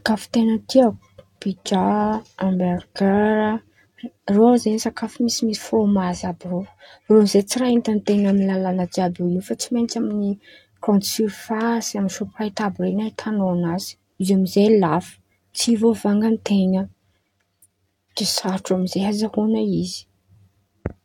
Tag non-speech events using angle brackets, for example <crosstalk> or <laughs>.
Sakafo ten̈a ten̈a tiako pija, ambergera, reo zen̈y sakafo misimisy fôrmazy àby irô. Irô amizay tsy raha hitaten̈a amy lalan̈a jiàby eo in̈y fa tsy maintsy amy grandy sirfasy, amy sôpraity àby ren̈y ahitan̈ao anazy, izy amizay lafo tsy vôvanga ten̈a, de sarotro amizay azahoan̈a izy! <laughs>